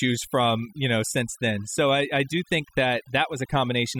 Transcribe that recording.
choose from, you know, since then. So I, I do think that that was a combination